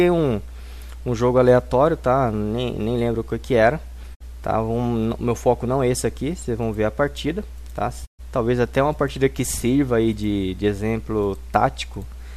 um um jogo aleatório, tá? Nem, nem lembro o que que era, tá? Um, meu foco não é esse aqui, vocês vão ver a partida, tá? Talvez até uma partida que sirva aí de, de exemplo tático